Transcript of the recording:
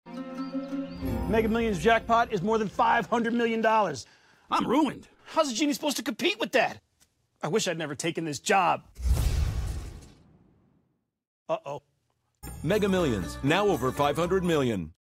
Mega Millions jackpot is more than $500 million. I'm ruined. How's a genie supposed to compete with that? I wish I'd never taken this job. Uh-oh. Mega Millions, now over 500 million.